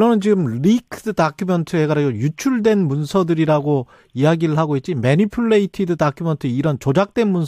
언론은 지금 리크드 다큐멘트 해가지고 유출된 문서들이라고 이야기를 하고 있지 매니플레이티드 다큐멘트 이런 조작된